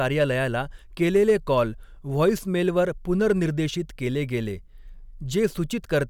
कार्यालयाला केलेले कॉल व्हॉइसमेलवर पुनर्निर्देशित केले गेले, जे सूचित करते